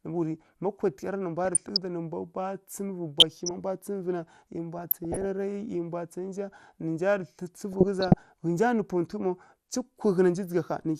ma kwatǝgha rǝ na nǝ mbwa tsǝmǝvǝ bwahyi ma mbwa tsǝmǝvǝ na ˈyi mbwa tsa yararai nǝ nja rǝ sǝvu ghǝza má nja sǝvu na ghǝnja nǝ paw ntǝghǝw tsǝpǝ ghǝna nji dzǝgharǝ ƙha